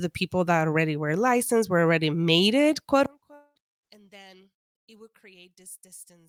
the people that already were licensed, were already mated, quote unquote. And then it would create this distance